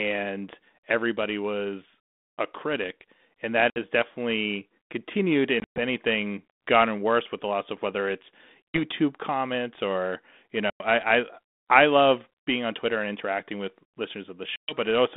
and everybody was a critic, and that has definitely continued and if anything gotten worse with the loss of whether it's YouTube comments or you know I I I love being on Twitter and interacting with listeners of the show, but it also